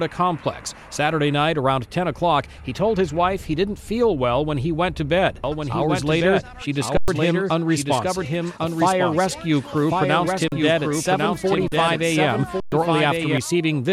complex. Saturday night around 10 o'clock, he told his wife he didn't feel well when he went to bed. Hours later, she discovered him unresponsive. A fire rescue crew pronounced him dead at 7:45 a.m. shortly after receiving